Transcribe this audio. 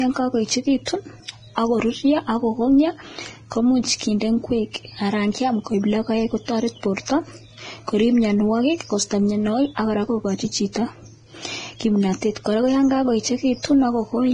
ye kakoechikitu ako rurya ako kong'ia komuch kinde ngwek anan keam ko logoek ko muchi kotaret porto korip mianwogik, koista mianwogik ako kora kokachi chito kimnatet. Kora ko yan kakoechekitu ak kokong'ia